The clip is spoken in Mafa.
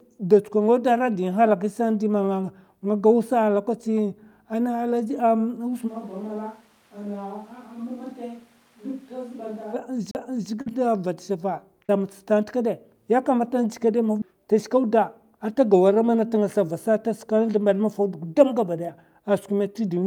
da tsuka nga a wuda aray ni n'halaki, anda alhaji ba malla anda mamate ta mutsta ama zhigile tavata shefe man nga giya. a yakamata. njekadi maffa ta nshke auda ata gau arantenga'a sa avasa, gudam gaba ɓaya a skwi nte duniya.